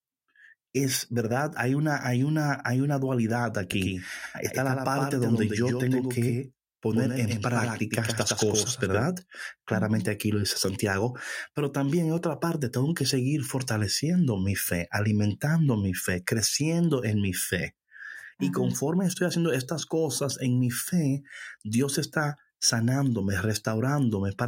es verdad, hay una, hay, una, hay una dualidad aquí. Está la parte donde yo tengo que poner en práctica estas cosas, ¿verdad? Claramente aquí lo dice Santiago, pero también en otra parte tengo que seguir fortaleciendo mi fe, alimentando mi fe, creciendo en mi fe. Y conforme estoy haciendo estas cosas en mi fe, Dios está sanándome, restaurándome, para